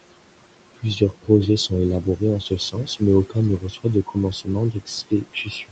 Plusieurs projets sont élaborés en ce sens mais aucun ne reçoit de commencement d'exécution.